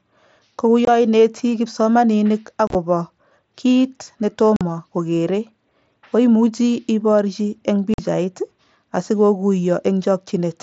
kou yo ineti kipsomaninik akobo kiit ne tomo kokere, koimuchi iborchi eng pichait ii asi kokuyo eng chokchinet,